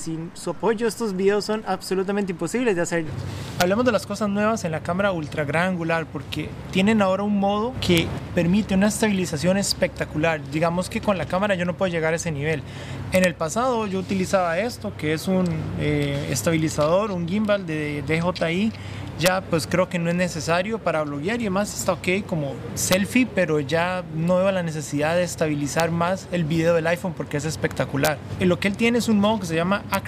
sin su apoyo, estos videos son absolutamente imposibles de hacer. Hablamos de las cosas nuevas en la cámara ultra gran angular, porque tienen ahora un modo que permite una estabilización espectacular. Digamos que con la cámara yo no puedo llegar a ese nivel. En el pasado yo utilizaba esto, que es un eh, estabilizador, un gimbal de DJI. Ya pues creo que no es necesario para bloguear y demás está ok como selfie, pero ya no veo la necesidad de estabilizar más el video del iPhone porque es espectacular. en eh, lo que él tiene es un modo que se llama